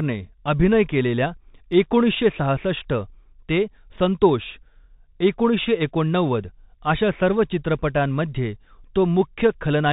अभिनय केलेल्या एकोणीसशे सहासष्ट ते संतोष, एकोणीसशे एकोणनव्वद अशा सर्व चित्रपटांमध्ये तो मुख्य खलनायक